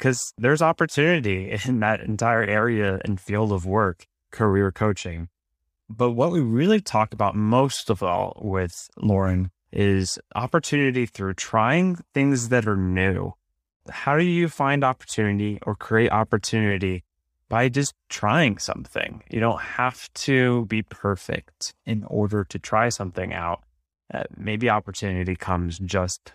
because there's opportunity in that entire area and field of work, career coaching. But what we really talk about most of all with Lauren is opportunity through trying things that are new. How do you find opportunity or create opportunity by just trying something? You don't have to be perfect in order to try something out. Uh, maybe opportunity comes just